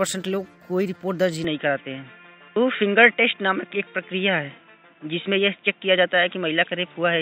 percent लोग कोई report दर्ज ही नहीं कराते हैं तो फिंगर टेस्ट नामक एक प्रक्रिया है जिसमें यह चेक किया जाता है कि महिला का रेप हुआ है